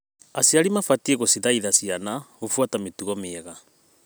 Aciari mabatiĩ gũcithaitha ciana gũbuata mĩtugo mĩega.